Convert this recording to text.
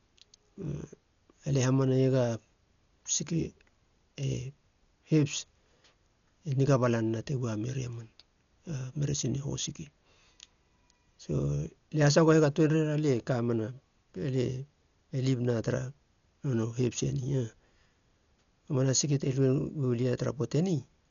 alie hamane iega sike, e hebs e niga bala nena te ua meri man meresin ni hosiki. So lie hasagoho ga tuenre ra lia kamena be lib na tara hebs eni manana siki te lue nolia tara poate ni